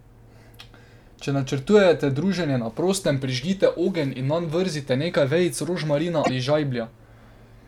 Če načrtujete druženje na prostem, prižgite ogenj in nanj vrzite nekaj vejic rožmarina ali žajblja.